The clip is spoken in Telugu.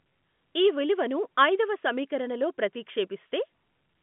ఈ విలువను ఐదవ సమీకరణలో ప్రతిక్షేపిస్తే